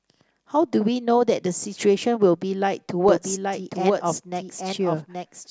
how do we know that the situation will be like towards the end of next year